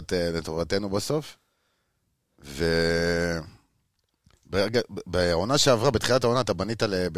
להיות אה, לטובתנו בסוף. ו... ברגע, בעונה שעברה, בתחילת העונה, אתה בנית לבאר